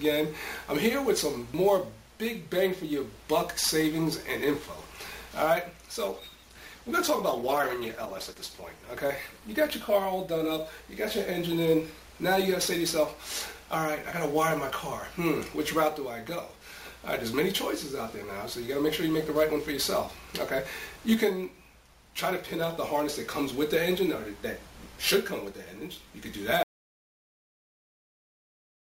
again. I'm here with some more big bang for your buck savings and info. Alright, so we're going to talk about wiring your LS at this point, okay? You got your car all done up, you got your engine in, now you got to say to yourself, alright, I got to wire my car. Hmm, which route do I go? Alright, there's many choices out there now, so you got to make sure you make the right one for yourself, okay? You can try to pin out the harness that comes with the engine or that should come with the engine. You could do that. harness